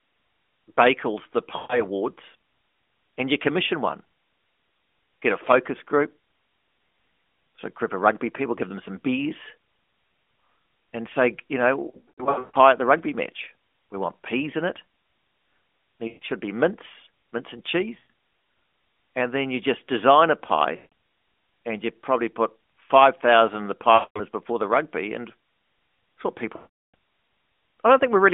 Bakels, the Pie Awards, and you commission one. Get a focus group, so a group of rugby people, give them some beers, and say, you know, what you want in a pie at the rugby match? We want peas in it. These should be mince, mince and cheese. And then you just design a pie and you probably put 5,000 of the pie warmers before the rugby, and it's what people I don't think we're really